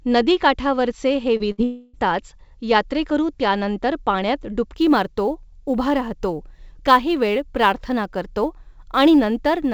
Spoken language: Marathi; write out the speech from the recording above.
नदीकाठावरचे हे विधी होताच यात्रेकरू त्यानंतर पाण्यात डुबकी मारतो, उभा राहतो, काही वेळ प्रार्थना करतो आणि नंतर